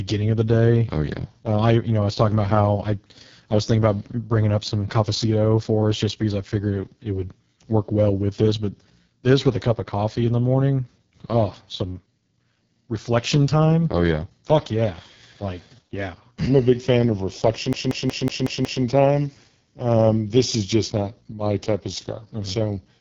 beginning of the day. Oh yeah. Uh, I you know I was talking about how I I was thinking about bringing up some cafecito for us just because I figured it, it would work well with this, but this with a cup of coffee in the morning, oh some reflection time. Oh yeah. Fuck yeah. Like yeah. I'm a big fan of reflection time. Um, this is just not my type of cigar. Mm-hmm. So